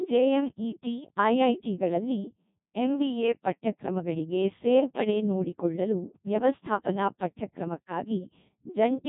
JMET ಐಐಟಿಗಳಲ್ಲಿ MBA ಪಠ್ಯಕ್ರಮಗಳಿಗೆ ಸೇರ್ಪಡೆ ನೋಡಿಕೊಳ್ಳಲು ವ್ಯವಸ್ಥಾಪನಾ ಪಠ್ಯಕ್ರಮಕ್ಕಾಗಿ ಜಂಟಿ